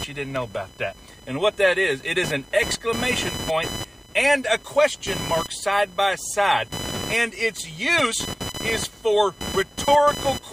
you didn't know about that. And what that is, it is an exclamation point and a question mark side by side. And its use is for rhetorical